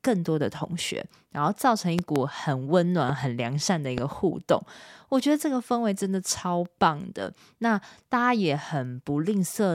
更多的同学，然后造成一股很温暖、很良善的一个互动。我觉得这个氛围真的超棒的。那大家也很不吝啬